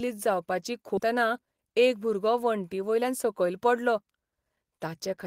Release जावपाची खोस मनयतना एक भुरगो वणटीवयल्यान सकयल पडलो. ताचेखातीर